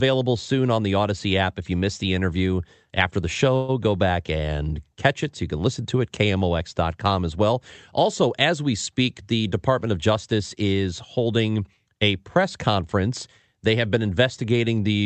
available soon on the Odyssey app. If you missed the interview after the show, go back and catch it so you can listen to it. KMOX.com as well. Also, as we speak, the Department of Justice is holding a press conference. They have been investigating the